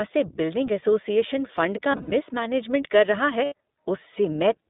से building association fund का mismanagement कर रहा है, उससे मैं